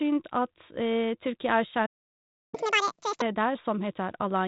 synd at Tyrkia er kjent med bare tre steder, som heter Alanya,